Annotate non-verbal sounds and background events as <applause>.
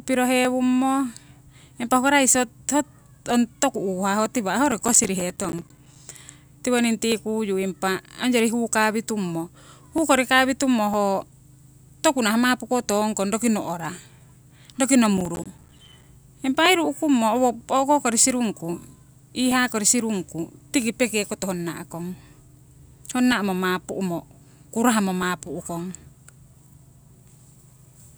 pirohewungmo, impa hoko rais ho <unintelligible> ong toku uuhah ho tiwa' ho roki koh sirihetong, tiwoning tikuyu impa ongyori huu kawitummo, huu kori kawitummo ho toku nah mapuko tong kong, roki no`ra, roki nomuru. Impa aii ru'kummo owo o'ko kori sirungku iihaa kori sirungku tiki peke koto honna kong, honna'mo mapu'mo kurahmo mapu'kong.